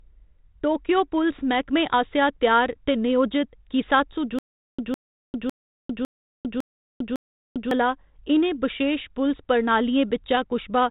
Tokyo पुलस मैह्‌‌‌कमे आसेआ त्यार ते नयोजत कीसात्सुजुत्सु, कला, इ'नें बशेश पुलस प्रणालियें बिच्चा कुश्बा